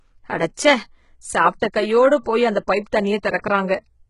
அடச்சே! சாப்பிட்ட கையோடு போய் அந்த பைப் தண்ணிய திறக்குறாங்க.